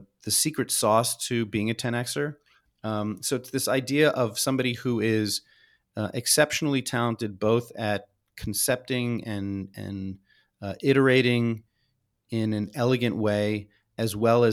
the secret sauce to being a 10xer. Um, so it's this idea of somebody who is uh, exceptionally talented both at concepting and and uh, iterating in an elegant way, as well as